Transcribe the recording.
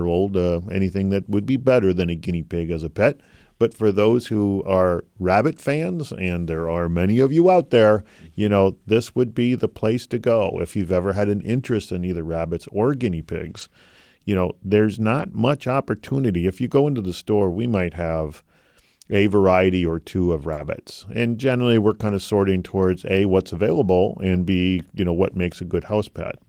old uh, anything that would be better than a guinea pig as a pet. But for those who are rabbit fans, and there are many of you out there, you know, this would be the place to go if you've ever had an interest in either rabbits or guinea pigs. You know, there's not much opportunity. If you go into the store, we might have a variety or two of rabbits. And generally, we're kind of sorting towards A, what's available, and B, you know, what makes a good house pet.